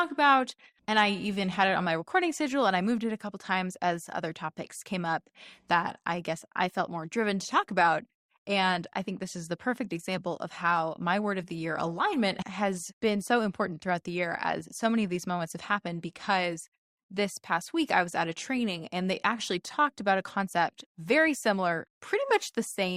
about. And I even had it on my recording schedule and I moved it a couple times as other topics came up that I guess I felt more driven to talk about. And I think this is the perfect example of how my word of the year alignment has been so important throughout the year, as so many of these moments have happened because this past week I was at a training and they actually talked about a concept very similar, pretty much the same,